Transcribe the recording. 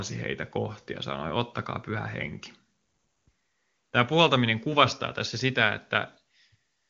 heitä kohti ja sanoi, ottakaa pyhä henki. Tämä puhaltaminen kuvastaa tässä sitä, että,